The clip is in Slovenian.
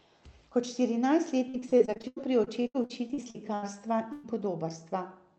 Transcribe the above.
Kot štirinajstletnik se je začel pri očetu učiti slikarstva in podobarstva.